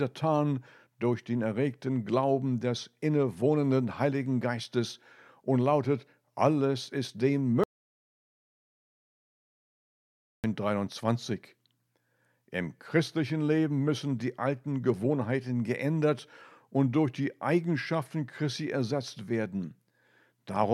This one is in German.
untertan durch den erregten Glauben des innewohnenden Heiligen Geistes und lautet, alles ist dem 9, 23. Im christlichen Leben müssen die alten Gewohnheiten geändert und durch die Eigenschaften Christi ersetzt werden. Darum